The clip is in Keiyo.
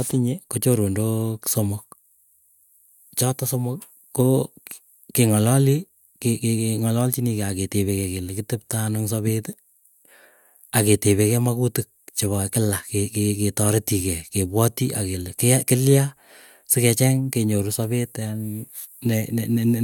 Chotinye kochoronok somok choto somok ko keng'alali. Kengalalchinigei aketepekei kela kiteptoi anoo ing sopeti aketepekei makutik. Chepo kila ketoreti kei kepwatii akele kia kilyaa sigecheng kenyoru sopet en ne